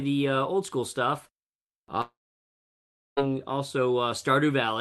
the uh, old school stuff. Uh, playing also uh, Stardew Valley.